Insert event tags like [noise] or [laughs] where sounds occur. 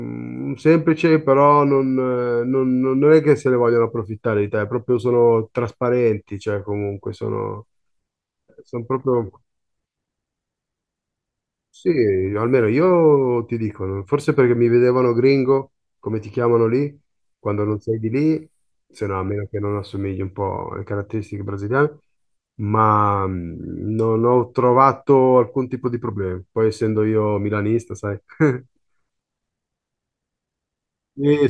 ehm, semplice, però non, eh, non- non- non è che se ne vogliono approfittare di te, proprio sono trasparenti, cioè comunque sono, sono proprio... Sì, almeno io ti dico, no, forse perché mi vedevano gringo, come ti chiamano lì, quando non sei di lì, se no a meno che non assomigli un po' alle caratteristiche brasiliane, ma mh, non ho trovato alcun tipo di problema. Poi essendo io milanista, sai, [laughs] lì